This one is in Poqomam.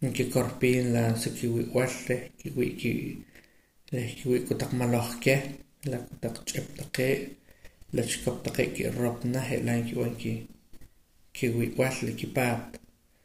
nkikorpiim la sa kiwiib'al reh kiwii' kii reh kiwii' kotaq maloj reh la kotaq ch'ip taqee' la chikop taqee' kirupana je' laa' nkib'an ki kiwiib'al la kipaat